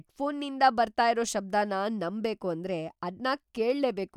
ಹೆಡ್‌ಫೋನ್‌ನಿಂದ್ ಬರ್ತಾ ಇರೋ ಶಬ್ದನ ನಂಬ್‌ಬೇಕು ಅಂದ್ರೆ ಅದ್ನ ಕೇಳ್ಲೇಬೇಕು!